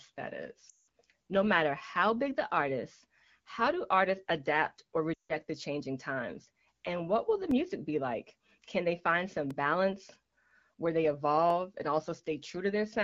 that is. No matter how big the artist, how do artists adapt or reject the changing times? And what will the music be like? Can they find some balance where they evolve and also stay true to their